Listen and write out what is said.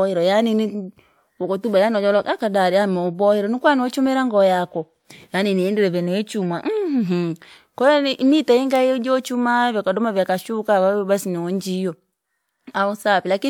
abohirwe, yaani nini wakatuba yani nojora aka dare amo obohire nokwani wachumire ngoo yako, yani nendeire vene ya chumwa, kwahiyo ni- mita ingayi wija jochuma vyakadoma vyakashuka wauobasi nonjio, ahu safi lakini